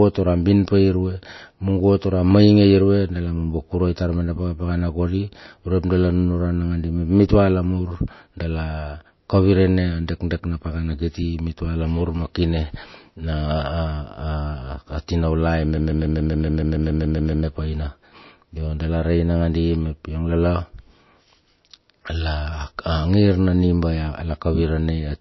taur va bin pairue, mungo tar va mainge irue dala mombo kurai tar mena pakapakana kondi urep dala nunuran nangandi mep mitua lamur dala kavirane a dekdek na pakana kiti mitua lamur ma kine na atinaulai med ap a ina. Yo dala rei nangandi mep yong lala, la a angir na nimba ya, la kavirane